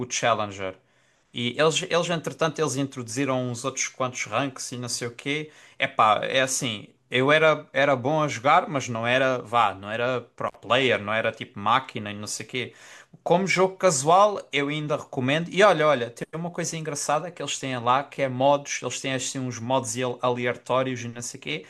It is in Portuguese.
o Challenger. E eles, eles, entretanto, eles introduziram uns outros quantos ranks e não sei o quê. Epá, é assim, eu era, era bom a jogar, mas não era, vá, não era pro player, não era tipo máquina e não sei o quê. Como jogo casual, eu ainda recomendo. E olha, olha, tem uma coisa engraçada que eles têm lá, que é modos, eles têm assim uns modos ale- aleatórios e não sei quê.